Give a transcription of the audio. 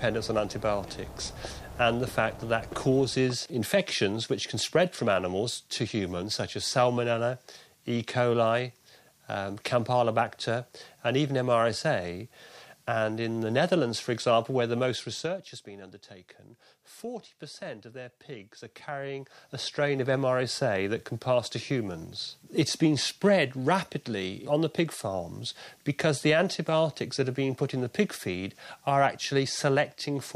dependence on antibiotics and the fact that that causes infections which can spread from animals to humans, such as salmonella, E. coli, um, Campylobacter, and even MRSA and in the Netherlands, for example, where the most research has been undertaken, 40% of their pigs are carrying a strain of MRSA that can pass to humans. It's been spread rapidly on the pig farms because the antibiotics that are being put in the pig feed are actually selecting